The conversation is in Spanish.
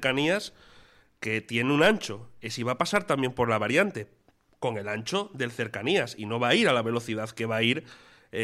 cercanías que tiene un ancho. si va a pasar también por la variante, con el ancho del cercanías, y no va a ir a la velocidad que va a ir eh,